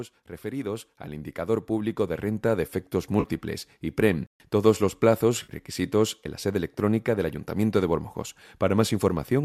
referidos al indicador público de renta de efectos múltiples y PREM. Todos los plazos requisitos en la sede electrónica del Ayuntamiento de Bormojos. Para más información